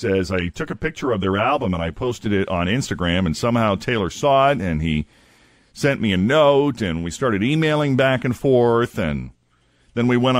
says, I took a picture of their album and I posted it on Instagram, and somehow Taylor saw it and he sent me a note and we started emailing back and forth and then we went